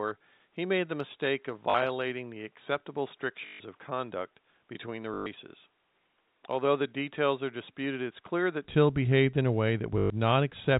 he made the mistake of violating the acceptable strictures of conduct between the races. Although the details are disputed, it's clear that Till behaved in a way that was not accepted